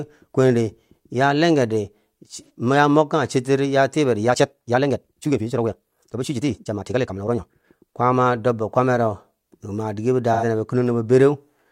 kwinidi yaa lengetdi ya mok kanghe chachiyet, ya tibet, ya chet, ya lenget chunghe fiye cho cheru wiye, to bo chwichi ti chiya ma tikali kamar na wuro nyo kwaama dobbo kwamero bo ma dige datenne, bo kinan nobo bere